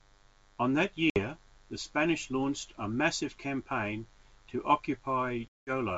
On that year, the Spanish launched a massive campaign to occupy Jolo.